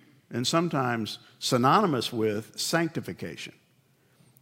and sometimes synonymous with sanctification